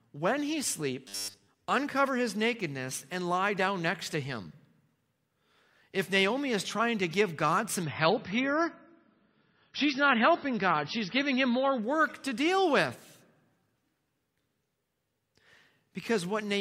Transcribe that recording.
when he sleeps, uncover his nakedness, and lie down next to him. If Naomi is trying to give God some help here, she's not helping God. She's giving him more work to deal with. Because what